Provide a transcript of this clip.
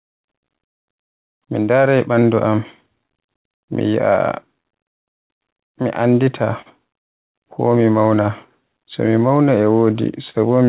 Mi ndaray ɓandu am, mi yi'a, mi anndita mi mawna, so mi mawna e wodi so bo